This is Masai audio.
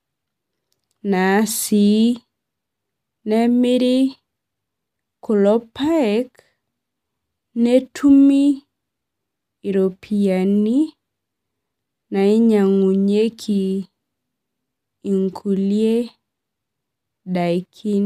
naa sii nemiri kulo payek netumi iropiyiaini nainyiang'unyieki inkulie daikin